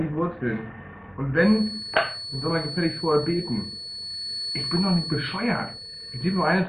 die Wurzeln. Und wenn, dann soll man gefälligst vorher beten. Ich bin doch nicht bescheuert. Wir sind im 21.